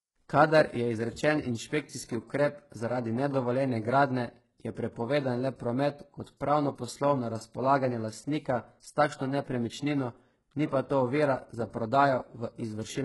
Kadar je izrečen inšpekcijski ukrep zaradi nedovoljene gradnje, je prepovedan le promet kot pravno poslovno razpolaganje lastnika s takšno nepremičnino, ni pa to ovira za prodajo v izvršilnem